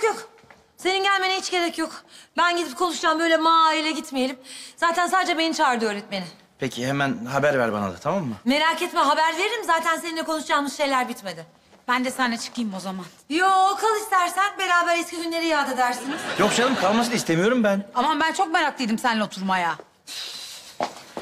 yok. Senin gelmene hiç gerek yok. Ben gidip konuşacağım. Böyle maaile gitmeyelim. Zaten sadece beni çağırdı öğretmeni. Peki hemen haber ver bana da tamam mı? Merak etme haber veririm. Zaten seninle konuşacağımız şeyler bitmedi. Ben de seninle çıkayım o zaman. Yo kal istersen beraber eski günleri yad edersiniz. Yok canım kalmasını istemiyorum ben. Aman ben çok meraklıydım seninle oturmaya.